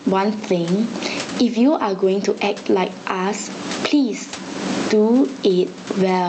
one thing if you are going to act like us please do IT well